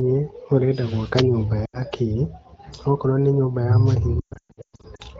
ũrenda gwaka nyũmba kĩ, okorwo nĩ nyũmba ya mahiga,